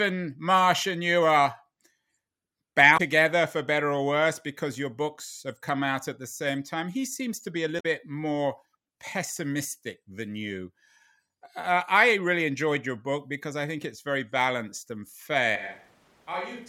Marche and you are bound together for better or worse because your books have come out at the same time. He seems to be a little bit more pessimistic than you. Uh, I really enjoyed your book because I think it's very balanced and fair are you